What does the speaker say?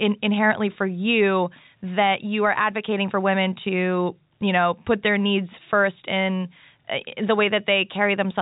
in, inherently for you that you are advocating for women to you know put their needs first in uh, the way that they carry themselves